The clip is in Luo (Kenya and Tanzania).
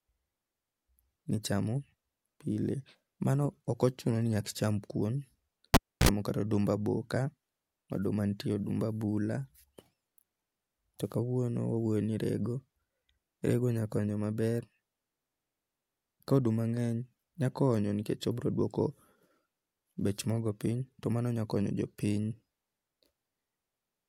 nichamo pile, mano okochuno ni nyakicham kuon, chamo kato odumb aboka, odumanitie odumb abula to kawuono wauoyoni e rego, rego nyalo konyo maber, koduma nge'ny nyakonyo nikech obroduoko bech mogo piny to mano nyakonyo jo piny